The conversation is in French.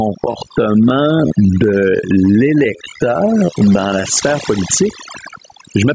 comportement de l'électeur dans la sphère politique, je